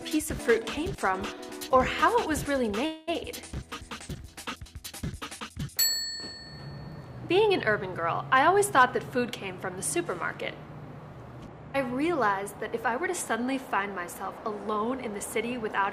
piece of fruit came from or how it was really made. Being an urban girl, I always thought that food came from the supermarket, I realized that if I were to suddenly find myself alone in the city without